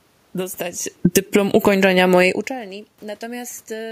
dostać dyplom ukończenia mojej uczelni. Natomiast y,